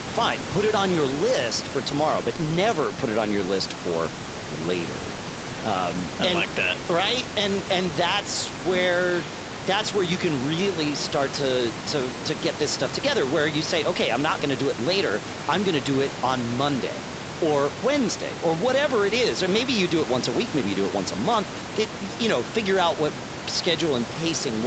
fine. Put it on your list for tomorrow, but never put it on your list for later. Um, I and, like that. Right. And, and that's where that's where you can really start to to to get this stuff together where you say okay I'm not going to do it later I'm going to do it on Monday or Wednesday or whatever it is or maybe you do it once a week maybe you do it once a month that you know figure out what schedule and pacing